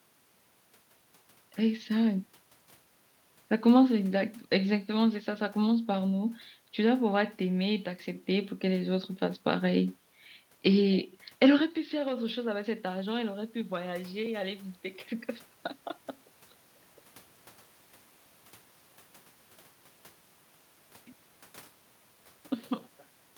Et ça, ça commence exact, exactement, c'est ça, ça commence par nous. Tu dois pouvoir t'aimer et t'accepter pour que les autres fassent pareil. Et elle aurait pu faire autre chose avec cet argent, elle aurait pu voyager, aller visiter quelque chose